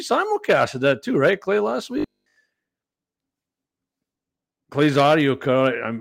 simulcasted that too, right, Clay? Last week. Clay's audio cut.